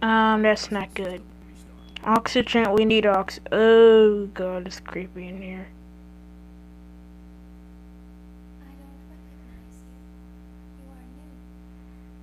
Um, that's not good. Oxygen, we need ox- Oh god, it's creepy in here.